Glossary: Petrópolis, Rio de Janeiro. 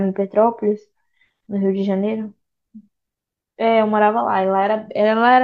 em Petrópolis, no Rio de Janeiro. É, eu morava lá, e lá era, ela era